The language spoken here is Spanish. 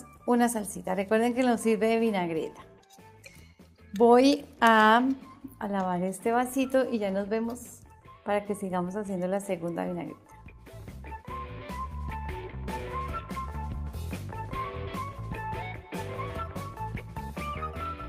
una salsita recuerden que nos sirve de vinagreta voy a lavar este vasito y ya nos vemos para que sigamos haciendo la segunda vinagreta